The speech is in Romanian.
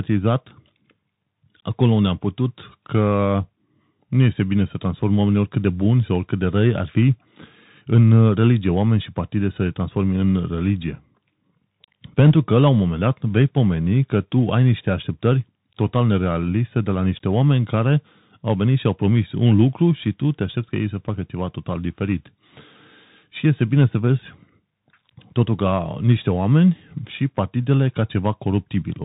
avertizat acolo unde am putut că nu este bine să transformi oamenii oricât de buni sau oricât de răi ar fi în uh, religie. Oameni și partide să le transformi în religie. Pentru că la un moment dat vei pomeni că tu ai niște așteptări total nerealiste de la niște oameni care au venit și au promis un lucru și tu te aștepți că ei să facă ceva total diferit. Și este bine să vezi totul ca niște oameni și partidele ca ceva coruptibil,